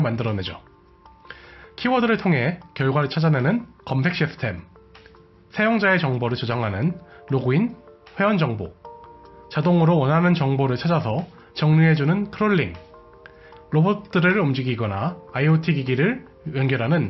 만들어내죠. 키워드를 통해 결과를 찾아내는 검색 시스템, 사용자의 정보를 저장하는 로그인, 회원 정보, 자동으로 원하는 정보를 찾아서 정리해주는 크롤링, 로봇들을 움직이거나 IoT 기기를 연결하는